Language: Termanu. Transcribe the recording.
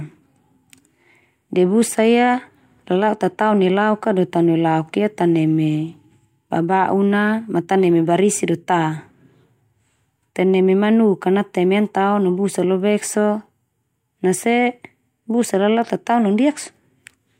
de busa ia lala'utataon neulauk ka do ta neulauk ia ta neme baba'un na ma ta neme barisi do ta, te neme manuk ka nateme an taon no busa lobek so na se busa lala'utataon londikak so.